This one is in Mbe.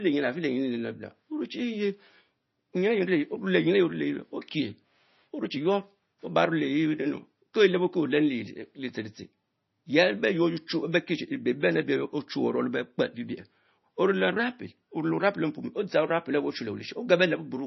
nfeleyi lebebe labalaba oruechie eye nyum einer-rie ormeleyi okich, orucksie yuon Obarole yerienn kich lebo kolemu layiel, etshehletshen, ya efere bekie beber ebich ochuwe omele bekpe bebien, orite orapel, odzan ora-liepel ochiulevon ligne, ogeb beleb oboro,